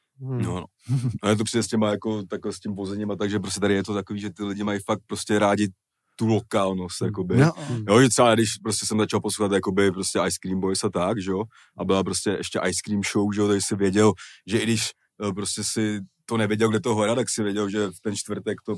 Hmm. No, no, no. je to přijde s těma, jako, tak, s tím pozením a takže prostě tady je to takový, že ty lidi mají fakt prostě rádi tu lokálnost, hmm. jakoby. No. Jo, že třeba když prostě jsem začal poslouchat jakoby prostě Ice Cream Boys a tak, že jo, a byla prostě ještě Ice Cream Show, že jo, takže si věděl, že i když eh, prostě si to nevěděl, kde to horat, tak si věděl, že v ten čtvrtek to